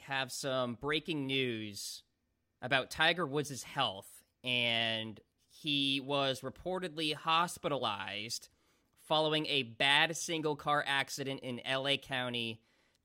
have some breaking news about Tiger Woods' health, and he was reportedly hospitalized following a bad single car accident in LA County